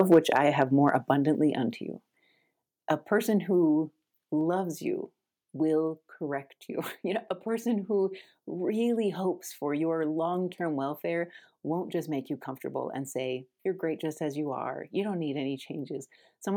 which I have more abundantly unto you. A person who loves you will correct you. You know, a person who really hopes for your long term welfare won't just make you comfortable and say, You're great just as you are. You don't need any changes. Someone